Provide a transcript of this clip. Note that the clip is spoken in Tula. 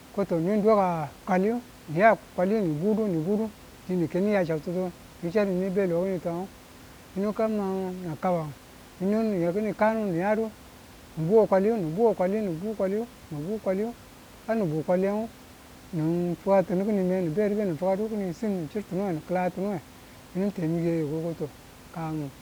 ko tou ni doka kali niya kwali ni budu ni budu dine keni ya chabtutu ni chadu ni be lo kinan tung yinu ka ma na ka ban yinu niya ki̱ni̱n kanniyadu ni buwe kwaliyu nibuweli bukwali nibukwaliyu kan na bu kwaliyu ngu ni fatunu ki̱nin me nibedu beni fukadu kini sin ni chirtunu ni ki̱latunuwe yinu temiki yeyu ko ka ng